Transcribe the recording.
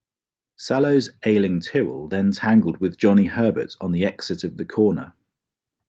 Salo's ailing Tyrrell then tangled with Johnny Herbert on the exit of the corner.